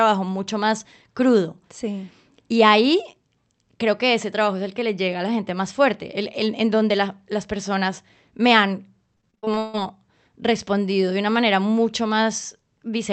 trabajo mucho más crudo. Sí. Y ahí creo que ese trabajo es el que le llega a la gente más fuerte, el, en donde las personas me han como respondido de una manera mucho más visceral,